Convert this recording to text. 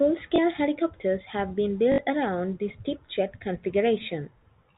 Full-scale helicopters have been built around this tip jet configuration.